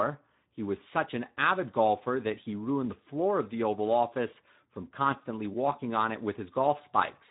he was such an avid golfer that he ruined the floor of the Oval Office from constantly walking on it with his golf spikes.